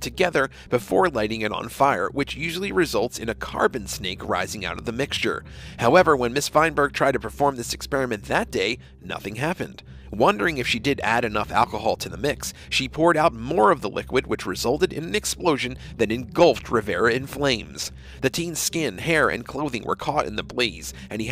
together before lighting it on fire, which usually results in a carbon snake rising out of the mixture. However, when Miss Feinberg tried to perform this experiment that day, nothing happened. Wondering if she did add enough alcohol to the mix, she poured out more of the liquid, which resulted in an explosion that engulfed Rivera in flames. The teen's skin, hair, and clothing were caught in the blaze, and he